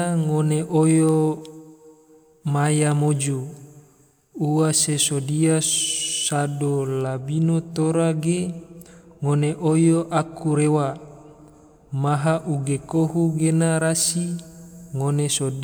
ngone oyo maya moju, ua se sodia sado labino tora ge, ngone oyo aku rewa. maha uge kohu gena rasi, ngone sodia